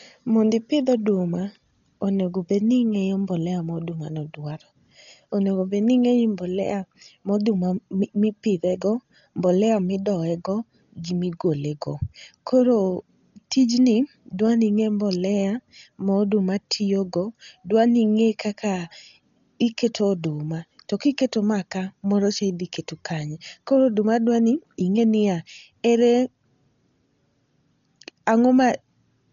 Mondi pidh oduma onego bed ni ing'eyo mbolea moduma ni dwaro . Onego bed ni ing'eni mbolea moduma mipidhe go ,mbolea midoye go gi migole go. Koro tijni dwa ni ing'e mbolea moduma tiyogo dwa ni ng'e kaka iketo oduma to kiketo ma kaa to moro cha idhi keto kanye . Koro oduma dwa ni ing'e ni ere ang'o ma